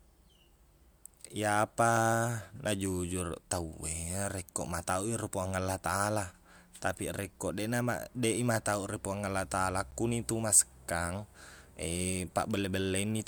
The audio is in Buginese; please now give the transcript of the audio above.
Iyapa najujur tauwe rekko mataui ri puang allah ta allah tapiq rekko deqna ma- deq i matauq ri puang allah ta allah kunitu masekkang pabbelle-bellenni